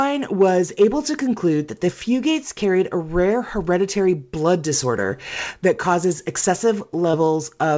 was able to conclude that the Fugates carried a rare hereditary blood disorder that causes excessive levels of